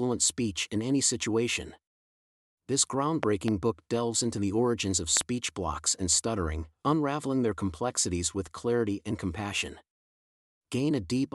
fluent speech in any situation. This groundbreaking book delves into the origins of speech blocks and stuttering, unraveling their complexities with clarity and compassion. Gain a deep